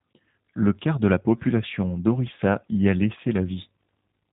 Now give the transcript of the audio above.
Le quart de la population d'Orissa y a laissé la vie.